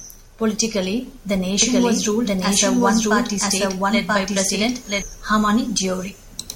Politically, the nation was ruled as a one-party state led by president Hamani Diori.